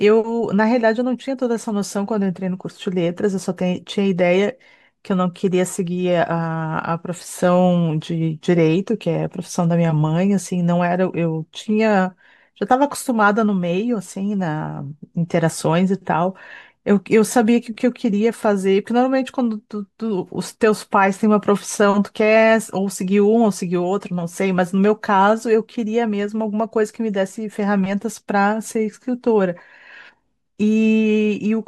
Eu, na realidade, eu não tinha toda essa noção quando eu entrei no curso de letras, eu só te- tinha ideia que eu não queria seguir a, a profissão de direito, que é a profissão da minha mãe, assim, não era, eu tinha, já estava acostumada no meio, assim, na interações e tal. Eu, eu sabia que o que eu queria fazer, porque normalmente quando tu- tu- os teus pais têm uma profissão, tu quer ou seguir um ou seguir outro, não sei, mas no meu caso eu queria mesmo alguma coisa que me desse ferramentas para ser escritora. E, e o